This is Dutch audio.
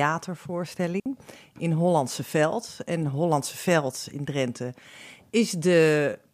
in Hollandse Veld. En Hollandse Veld in Drenthe is de